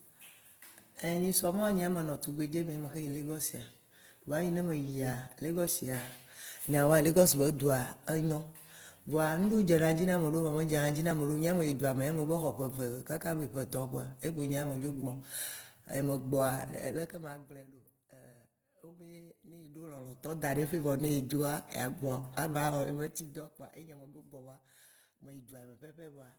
Nyisɔ mawo nye ya menɔ tugbedze me, me tsɔ yi Lagos, vɔa eyi ne meyia, Lagos nyawoa lagos be dzua enyo, vɔa ŋɖewo dze na dzi na ameɖewo vɔa me dze na dzi na meɖewo. Nyea me yi dzua me, yi ye me gbe wɔ ƒe eve tsɔ na etɔ kpoa ye nyea me dzo gbɔ. Megbɔa, leke ma gblɔe ɖo? Wo be ne ye ɖo lɔ̃tɔ daɖi keŋgbo ne edzoa, ya gbɔ, agba wɔ ye be ŋtidɔ kpoa ye nyea medzo gbɔ va. Me yi dzua me pɛpɛpɛ voa,